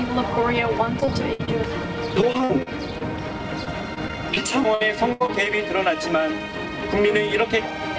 people of Korea wanted to endure. 또한 비참원의 선거 개입이 드러났지만 국민은 이렇게.